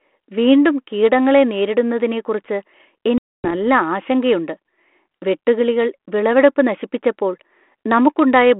വീണ്ടും കീടങ്ങളെ നേരിടുന്നതിനെക്കുറിക്ക് എനിക്ക് നല്ല ആശങ്കയുണ്ട്. വെട്ടുക്കിളികൾ വിളവെടുപ്പ് നശിപ്പിച്ചപ്പോൾ നമുക്കുണ്ടായ